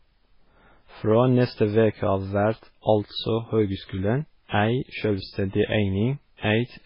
Frå neste veke av vert altså høgskulen ei sjølvstendig eining, eit